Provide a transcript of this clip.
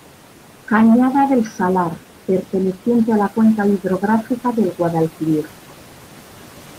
Cañada del Salar, perteneciente a la Cuenca Hidrográfica del Guadalquivir.